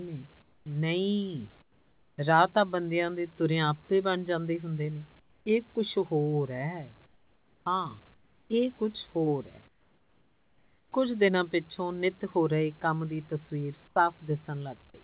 ਨੇ ਨਹੀਂ ਰਾਹ ਤਾਂ ਬੰਦਿਆਂ ਦੇ ਤੁਰਿਆਂ ਆਪੇ ਬਣ ਜਾਂਦੇ ਹੁੰਦੇ ਨੇ ਇਹ ਕੁਝ ਹੋਰ ਹੈ ਹਾਂ ਇਹ ਕੁਝ ਹੋਰ ਹੈ ਕੁਝ ਦਿਨਾਂ ਪਿੱਛੋਂ ਨਿਤ ਹੋ ਰਹੇ ਕੰਮ ਦੀ ਤਸਵੀਰ ਸਾਫ਼ ਦਿਸਣ ਲੱਗ ਪਈ